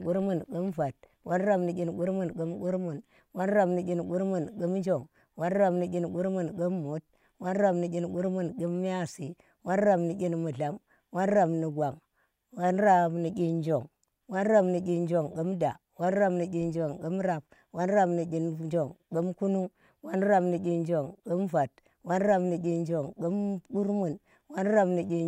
qinqurmun qum vat, who rap ni qinqurmun, whon rap ni qinqurmun qum yasi, whon rap ni qinqurmun mulam, who rap ni qinqurmun qum njong, whon rap ni qingurmun qum mut, whon rap ni qinqurum qum myiyasi, whon rap ni qinmudlam, whon rap ni gwan. whon rap ni qin njong, whon rap ni qin njong qum rap, whon rap ni qinnjong qum kunung, whon rap ni qin njong qum vat, whon rap ni qin njong qum qurmun.